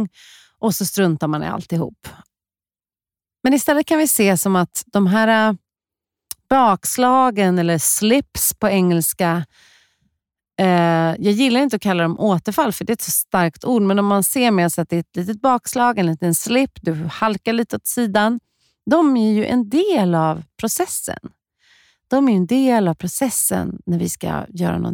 och så struntar man i alltihop. Men istället kan vi se som att de här äh, bakslagen eller slips på engelska. Eh, jag gillar inte att kalla dem återfall för det är ett så starkt ord, men om man ser med sig att det är ett litet bakslag, en liten slip, du halkar lite åt sidan. De är ju en del av processen de är en del av processen när vi ska göra